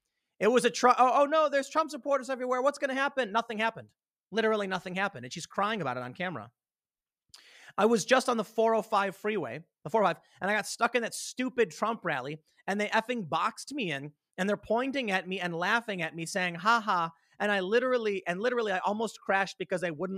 It was a Trump. Oh, oh, no, there's Trump supporters everywhere. What's going to happen? Nothing happened. Literally nothing happened. And she's crying about it on camera. I was just on the 405 freeway, the 405, and I got stuck in that stupid Trump rally, and they effing boxed me in, and they're pointing at me and laughing at me, saying, ha ha. And I literally, and literally, I almost crashed because they wouldn't